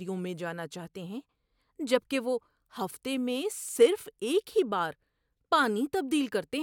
میں جانا چاہتے ہیں جب کہ وہ ہفتے میں صرف ایک ہی بار پانی تبدیل کرتے